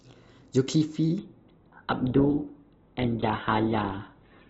Zulkifli Abdul and Yahaya